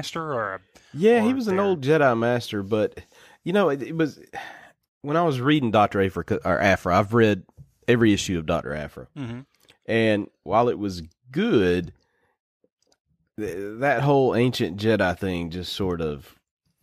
master, or a, yeah, or he was an old Jedi master. But you know, it, it was when I was reading Doctor Aphra or Aphra. I've read every issue of Doctor Aphra, mm-hmm. and while it was good, that whole ancient Jedi thing just sort of,